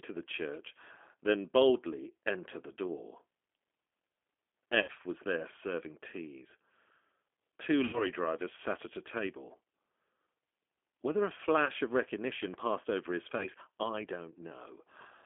to the church, then boldly enter the door. F was there serving teas. Two lorry drivers sat at a table. Whether a flash of recognition passed over his face, I don't know.